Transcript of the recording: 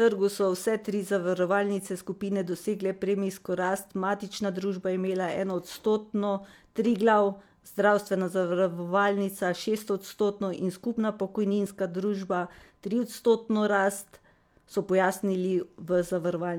trgu so vse tri zavarovalnice skupine dosegle premijsko rast, matična družba je imela enoodstotno, Triglav, Zdravstvena zavarovalnica šestodstotno in Skupna pokojninska družba triodstotno rast, so pojasnili v zavarovalnici.